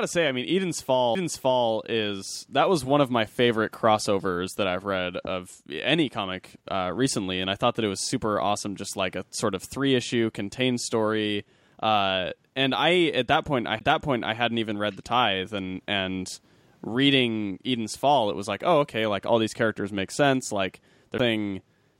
to say, I mean, Eden's Fall is that was one of my favorite crossovers that I've read of any comic uh, recently, and I thought that it was super awesome, just like a sort of three issue contained story. Uh, and I at that point I hadn't even read the Tithe, and and reading Eden's Fall, it was like, oh, okay, like all these characters make sense. Like there's nothing